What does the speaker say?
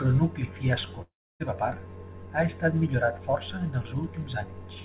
micronucli Fiasco seva part, ha estat millorat força en els últims anys.